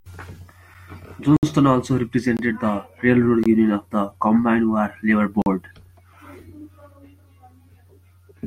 Johnston also represented the railroad union of the Combined War Labor Board.